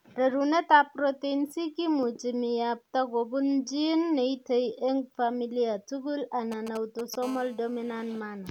Rerunetab protein c kimuchi miyapta kobun gene neitei eng' familia tugul anan autosomal dominant manner.